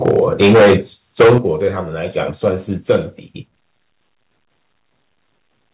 国，因为中国对他们来讲算是政敌。